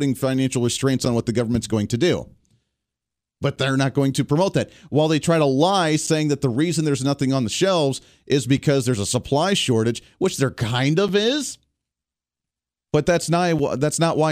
financial restraints on what the government's going to do. But they're not going to promote that. While they try to lie, saying that the reason there's nothing on the shelves is because there's a supply shortage, which there kind of is. But that's not that's not why